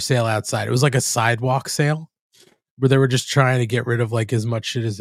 sale outside. It was like a sidewalk sale where they were just trying to get rid of like as much shit as